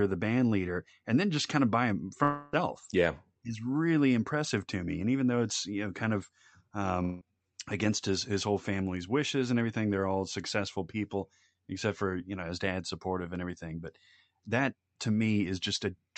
the band leader, and then just kind of by him from himself. Yeah. Is really impressive to me. And even though it's, you know, kind of, um, against his his whole family's wishes and everything. They're all successful people, except for you know his dad's supportive and everything. But that to me is just a